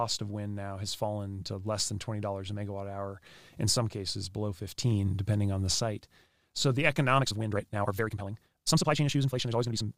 cost of wind now has fallen to less than $20 a megawatt hour, in some cases below 15, depending on the site. So the economics of wind right now are very compelling. Some supply chain issues, inflation, there's always going to be some